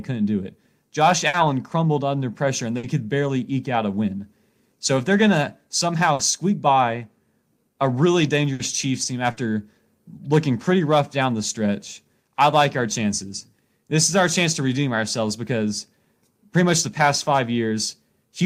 couldn't do it. Josh Allen crumbled under pressure and they could barely eke out a win. So if they're going to somehow squeak by a really dangerous Chiefs team after looking pretty rough down the stretch, I like our chances. This is our chance to redeem ourselves because pretty much the past five years,